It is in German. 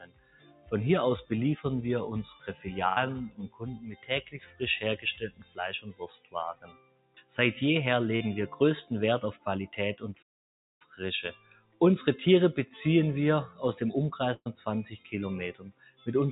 Von hier aus beliefern wir unsere Filialen und Kunden mit täglich frisch hergestellten Fleisch- und Wurstwaren. Seit jeher legen wir größten Wert auf Qualität und Frische Unsere Tiere beziehen wir aus dem Umkreis von 20 Kilometern. Mit